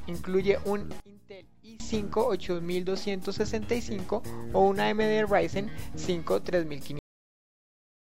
Incluye un Intel i5 8265 o una AMD Ryzen 5 3500U